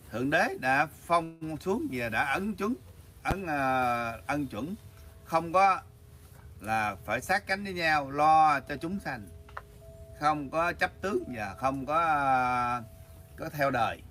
thượng đế đã phong xuống và đã ấn chuẩn ấn uh, ân chuẩn không có là phải sát cánh với nhau lo cho chúng sanh không có chấp tướng và không có uh, có theo đời